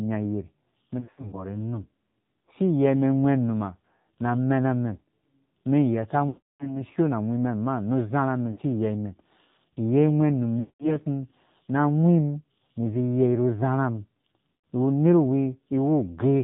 iki inbɔre unum isi iyeimɛn ungwɛ num ha na amenamen umɛn iyesa angwi ushɔm angwimen ama nu uzarha mɛn isi iyeimen iyei ungwe num umum iyesu na angwim ni ibvui iyei nu uzae hamum iwu igɛ